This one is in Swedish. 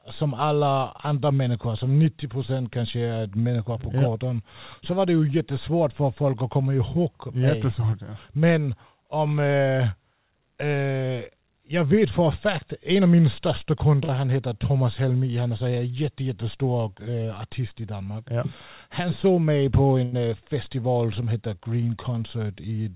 som alla andra människor, som 90% kanske är människor på gården, ja. så var det ju jättesvårt för folk att komma ihåg mig. Jättesvårt, ja. Men om eh, eh jag vet för fact, en av mina största kunder, han heter Thomas Helmi, han är en jätte, jättestor äh, artist i Danmark. Ja. Han såg mig på en äh, festival som heter Green Concert i